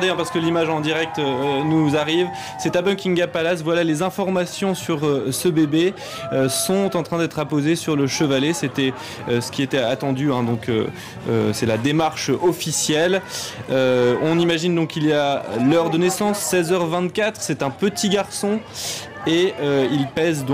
hein, parce que l'image en direct nous arrive. C'est à Buckingham Palace. Voilà, les informations sur ce bébé sont en train d'être apposées sur le chevalet. C'était ce qui était attendu. Hein, donc, c'est la démarche officielle. on imagine donc qu'il y a l'heure de naissance, 16h24. C'est un petit garçon et euh, il pèse